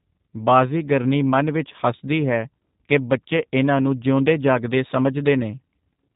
ਬਾਜ਼ੀਗਰਨੀ ਮਨ ਵਿੱਚ ਹੱਸਦੀ ਹੈ ਕਿ ਬੱਚੇ ਇਨ੍ਹਾਂ ਨੂੰ ਜਿਊਂਦੇ ਜਾਗਦੇ ਸਮਝਦੇ ਨੇ.